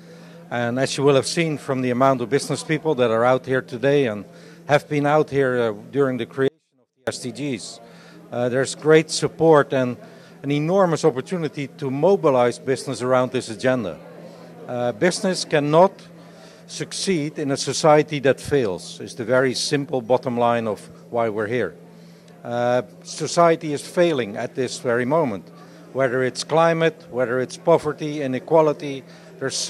And as you will have seen from the amount of business people that are out here today and have been out here uh, during the creation SDGs, uh, there's great support and an enormous opportunity to mobilize business around this agenda. Uh, business cannot succeed in a society that fails, is the very simple bottom line of why we're here. Uh, society is failing at this very moment. Whether it's climate, whether it's poverty, inequality, there's so